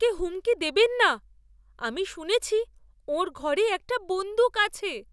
হুমকি দেবেন না। আমি শুনেছি ওঁর ঘরে একটা বন্দুক আছে।